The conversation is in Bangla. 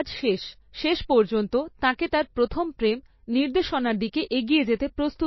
শেষ। শেষ পর্যন্ত তাঁকে তাঁর প্রথম প্রেম, নির্দেশনার দিকে এগিয়ে যেতে প্রস্তুত